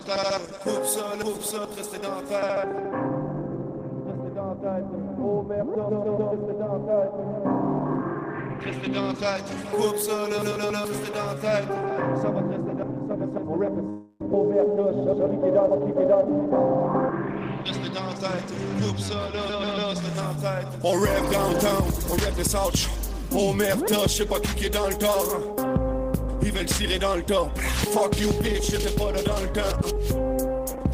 tête. Oups, ça là, te rester dans la tête. Oh merde, non, reste dans la tête. Reste dans tête, coupe ça, là, le dans la tête. Ça va te rester dans ça va, ça va, on rap Oh merde, kick it on, kick it on. Reste dans la tête, coupe ça, là, le dans la tête. On rap downtown, on rap les ouch. Oh merde, je sais pas qui qui est dans le corps. Ils veulent tirer dans le top. Fuck you bitch, j'étais pas là dans le temps.